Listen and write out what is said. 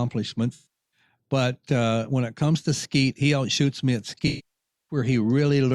accomplishments. But uh, when it comes to skeet, he outshoots me at skeet. where he really